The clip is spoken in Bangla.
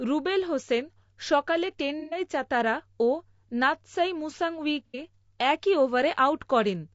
রুবেল হোসেন সকালে টেন্ডাই চাতারা ও নাতসাই মুশাঙউইকে একই ওভারে আউট করেন।